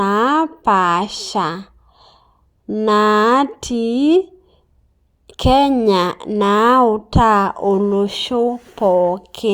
naapasha natii Kenya nautaa olosho pookin.